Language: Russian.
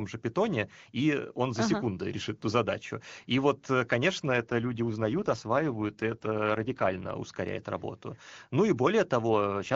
же питоне, и он за ага. секунды решит ту задачу. И вот, э, конечно, это люди узнают, осваивают, и это радикально ускоряет работу. Ну и более того, сейчас